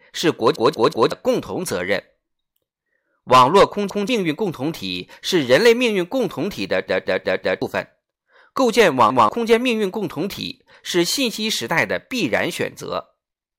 是国际社会的共同责任。网络空间命运共同体是人类命运共同体的重要组成部分。构建网络空间命运共同体是信息时代的必然选择。